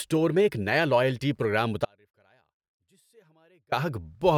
store میں ایک نیا لائلٹی پروگرام متعارف گاہک بہت